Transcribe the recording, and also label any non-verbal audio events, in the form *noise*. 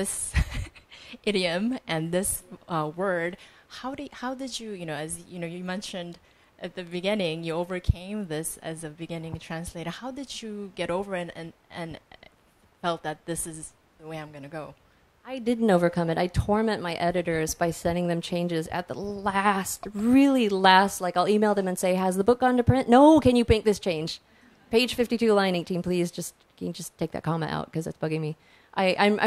this *laughs* idiom and this uh, word. How did how did you you know as you know you mentioned at the beginning you overcame this as a beginning translator. How did you get over it and and felt that this is the way I'm going to go? I didn't overcome it. I torment my editors by sending them changes at the last, really last. Like I'll email them and say, "Has the book gone to print? No. Can you make this change? Page 52, line 18, please. Just can you just take that comma out because it's bugging me." I, am I'm,